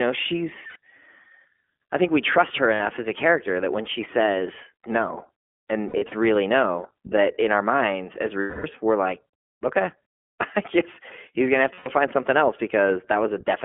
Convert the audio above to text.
know she's I think we trust her enough as a character that when she says no, and it's really no, that in our minds as readers, we're like, okay, I guess he's going to have to find something else because that was a definite